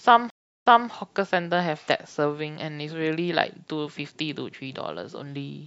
some hawker centre have that serving and is really like two fifty to three dollars only